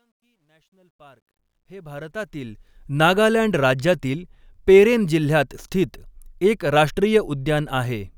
ईन्टंकी राष्ट्रीय उद्यान हे भारतातील नागालँड राज्यातील पेरेन जिल्ह्यात स्थित एक राष्ट्रीय उद्यान आहे.